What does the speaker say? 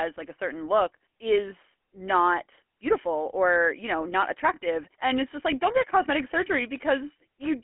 like a certain look is not beautiful or you know not attractive and it's just like don't get cosmetic surgery because you